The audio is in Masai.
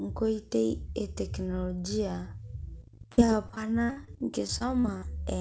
nkotei e teknolojia. Keyau apaa ana nkisuma